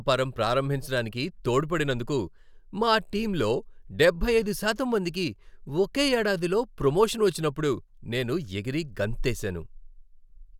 వ్యాపారం ప్రారంభించడానికి తోడ్పడినందుకు మా టీంలో డెబ్బై అయిదు శాతం మందికి ఒకే ఏడాదిలో ప్రొమోషన్ వచ్చినప్పుడు నేను ఎగిరి గంతేసాను.